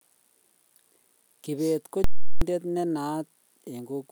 Kibet ko chorindet ne naat eng kokwet